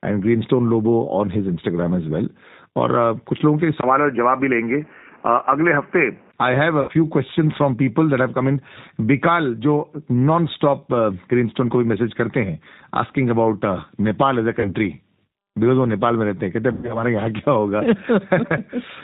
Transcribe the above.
And green stone Lobo on his Instagram as well और uh, कुछ लोगों के सवाल और जवाब भी लेंगे uh, अगले हफ्ते I have few questions from people that have come in. Bikal, जो नॉन स्टॉप ग्रीन स्टोन को भी मैसेज करते हैं asking about Nepal as a country because वो नेपाल में रहते हैं कहते हैं भाई हमारे यहाँ क्या होगा